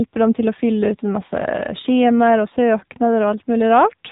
hjelper dem til å fylle ut en masse skjemaer og søknader og alt mulig rart.